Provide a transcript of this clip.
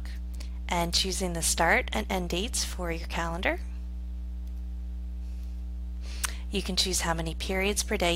and choosing the start and end dates for your calendar. You can choose how many periods per day